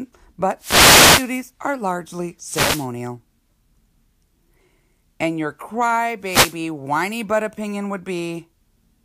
but my duties are largely ceremonial. And your crybaby, whiny butt opinion would be